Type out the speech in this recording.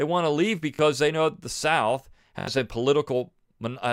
want to leave because they know the South has a political as